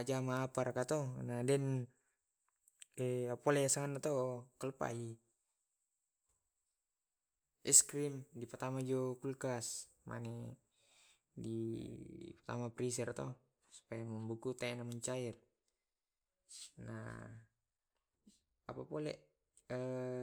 majama araka to den pole adena to kulupai es krim di patama jo kulkas. di pattama prizer to supaya membeku dena mencari. Apa pole